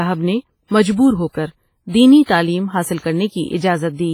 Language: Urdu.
صاحب نے مجبور ہوکر دینی تعلیم حاصل کرنے کی اجازت دی